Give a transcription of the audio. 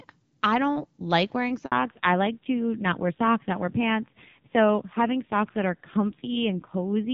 I don't like wearing socks. I like to not wear socks, not wear pants. So having socks that are comfy and cozy